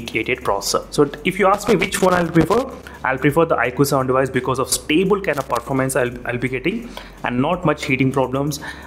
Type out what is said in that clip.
processor so if you ask me which phone i'll prefer i'll prefer the iQOO 7 device because of stable kind of performance I'll, I'll be getting and not much heating problems